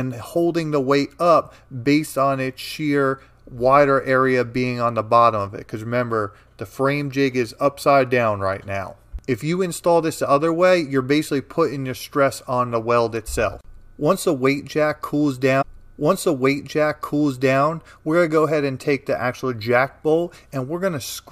and holding the weight up based on its sheer wider area being on the bottom of it. Because remember, the frame jig is upside down right now. If you install this the other way, you're basically putting your stress on the weld itself. Once the weight jack cools down, we're going to go ahead and take the actual jack bolt and we're going to screw